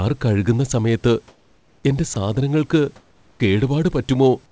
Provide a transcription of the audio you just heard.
കഴുകുന്ന സമയത്ത് എന്റെ സാധനങ്ങൾക്ക് കേടുപാട് പറ്റുമോ